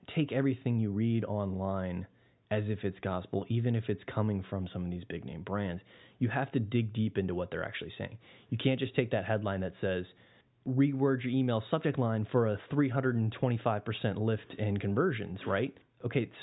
take everything you read online as if it's gospel, even if it's coming from some of these big name brands. You have to dig deep into what they're actually saying. You can't just take that headline that says, reword your email subject line for a 325% lift in conversions, right? Okay, so